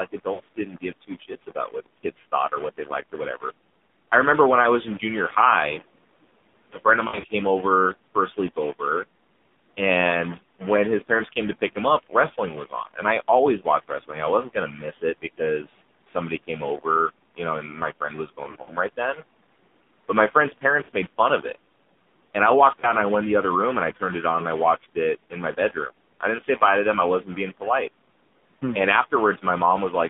like adults didn't give two shits about what kids thought or what they liked or whatever. I remember when I was in junior high, a friend of mine came over for a sleepover and when his parents came to pick him up, wrestling was on. And I always watch wrestling. I wasn't going to miss it because somebody came over, you know, and my friend was going home right then. But my friend's parents made fun of it. And I walked and I went in the other room and I turned it on and I watched it in my bedroom. I didn't say bye to them. I wasn't being polite. Hmm. And afterwards, my mom was like,